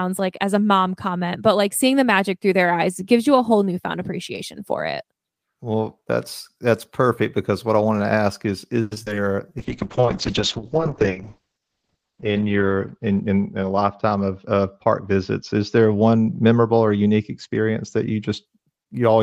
sounds, like as a mom comment, but like seeing the magic through their eyes gives you a whole newfound appreciation for it. Well, that's that's perfect because what I wanted to ask is is there if you could point to just one thing in your in in, in a lifetime of, of park visits, is there one memorable or unique experience that you just you always